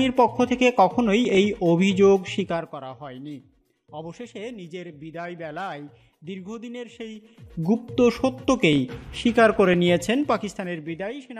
পক্ষ থেকে কখনোই এই অভিযোগ স্বীকার করা হয়নি অবশেষে নিজের বিদায় বেলায় দীর্ঘদিনের সেই গুপ্ত সত্যকেই স্বীকার করে নিয়েছেন পাকিস্তানের বিদায়ী